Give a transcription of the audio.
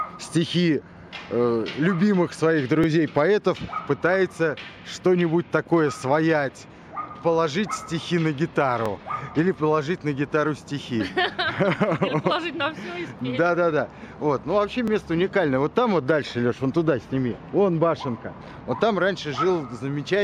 стихи Э, любимых своих друзей-поэтов пытается что-нибудь такое своять, положить стихи на гитару или положить на гитару стихи. положить на все Да, да, да. Вот. Ну, вообще место уникальное. Вот там вот дальше, Леш, он туда сними. он башенка. Вот там раньше жил замечательный